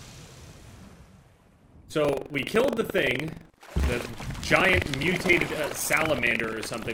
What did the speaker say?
So we killed the thing, the giant mutated uh, salamander or something,